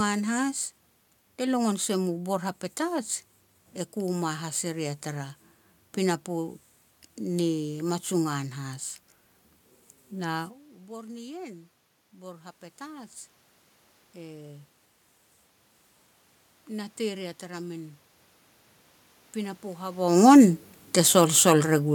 has. Le longon se mu bor ha Petats e kuma se ria tara pinapo ni Matsungan has. Na u bor nien, ha Petats, e natei e ria tara min pinapo havogon te solsol re gu